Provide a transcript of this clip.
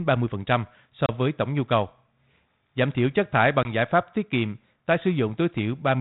30% so với tổng nhu cầu. Giảm thiểu chất thải bằng giải pháp tiết kiệm, tái sử dụng tối thiểu